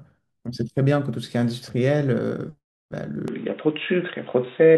on sait très bien que tout ce qui est industriel, euh, bah, le- il y a trop de sucre, il y a trop de sel,